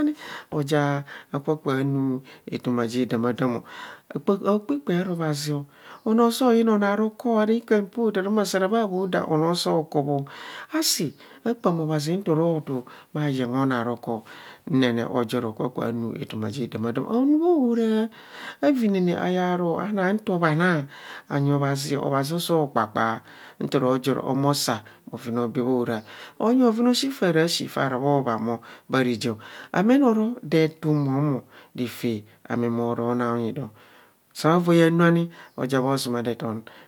rani oja akakubho anu etoma je damadam, akpaakpaa ara abhazzio anoo soyina onoo aroker ara ika mpoo taaro. masa ra bha bho daa. anoo soo kobho asi akpaam anhazi nto ro tuu bhayen anoo arokor. nene ojo ri akakuanu etoma je damadaamo aunu bha ohora, avanane ayr aruo ana nto bhanaa anyi obhazio, abhazio asoo kpakpaa nto joro omo saa abhenaobee bhoraa anyi abhoven alshi fs rabhan bho. leha reje amene oro dee tun mom o. refe ame mora naa anyi doisovai anu ani, oja bho somarethon